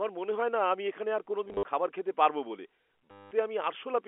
আমার মনে হয়না আমি এখানে আর কোনওদিনও খাবার খেতে পারব বলে, আমি আরশোলা